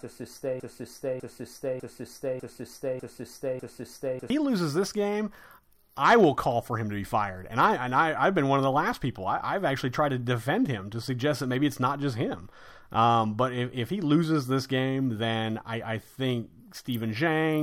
he loses this game, I will call for him to be fired. And I and I, have been one of the last people. I, have actually tried to defend him to suggest that maybe it's not just him. Um, but if, if he loses this game, then I, I think Stephen Zhang,